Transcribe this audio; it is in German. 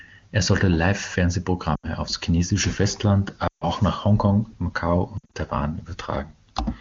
Er sollte Live-Fernsehprogramme aufs chinesische Festland, aber auch nach Hongkong, Macau und Taiwan übertragen.